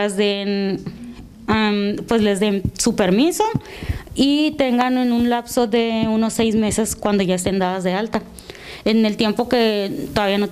las den pues les den su permiso y tengan en un lapso de unos seis meses cuando ya estén dadas de alta, en el tiempo que todavía no